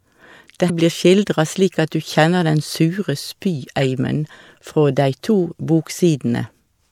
Det blir skildra slik at du kjenner den sure spyeimen frå dei to boksidene!